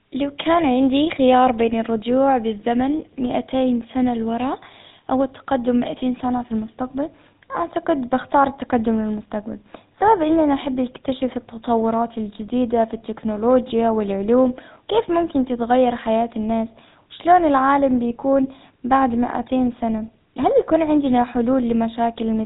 كان عندي خيار بين الرجوع بالزمن مئتين سنة لوراء، و التقدم مئتين سنة في المستقبل، عتقد بختار التقدم للمستقبل، بسبب إني أنا أحب أكتشف في التطورات الجديدة في التكنولوجيا والعلوم، وكيف ممكن تتغير حياة الناس؟ شلون العالم بيكون بعد مئتين سنة ؟هل يكون عندنا حلول لمشاكل